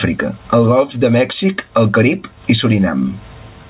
Sud-àfrica, al Golf de Mèxic, el Carib i Surinam.